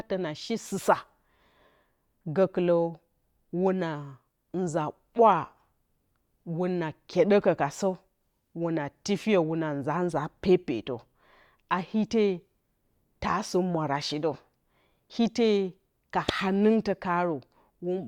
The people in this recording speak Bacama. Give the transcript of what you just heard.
sɨsa gǝkɨlǝ whuna za ɓwaa whuna kyeɗǝkǝkasǝ whuna tifiyǝ whuna nza nza pepetǝ a ite taa shi mwarashidǝ ite ka hanɨngtǝ karǝ wǝn